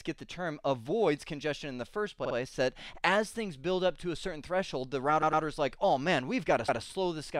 get the term, avoids congestion in the first place that as things build up to a certain threshold, the router's like, oh man, we've got to slow this